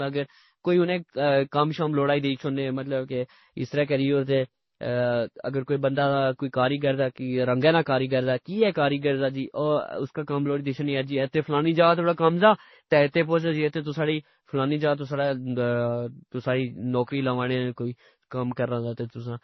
اگر کوئی ہونہ کم شم لوڑہی دئی شوڑنے مطلب کہ اسطرع کری شور تہ ،اگر کوئی بندا کاریگر دا کی رنگہ نا کاریگر دا کیہ کاریگر دا جی اسکا کم لوڑ دئی شونی اہہ جی اتھے فلانی جگہ واڑا کم سا تے اتھے پوچو جی اتھے تساں فلانی جگہ تسا ساڑی نوکری لوانے آ تہ کم کرادا تسا